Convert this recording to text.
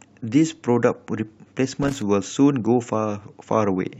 this product placements will soon go far far away